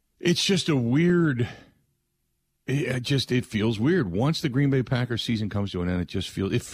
it's just a weird it just it feels weird once the green bay packers season comes to an end it just feels it